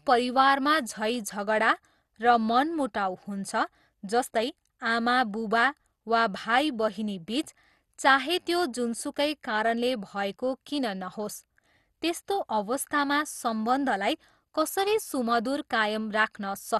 परिवारमा झैझगडा र मनमुटाउ हुन्छ, जस्तै, आमाबुबा वा भाइबहिनीबिच, चाहे त्यो जुनसुकै कारणले भएको किन नहोस्, त्यस्तो अवस्थामा सम्बन्धलाई कसरी सुमधुर कायम राख्न